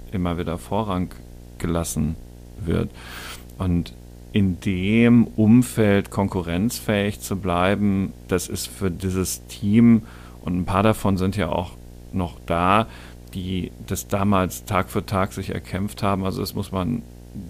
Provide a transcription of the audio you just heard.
immer wieder Vorrang gelassen wird. Und in dem Umfeld konkurrenzfähig zu bleiben, das ist für dieses Team und ein paar davon sind ja auch noch da, die das damals Tag für Tag sich erkämpft haben. Also das muss man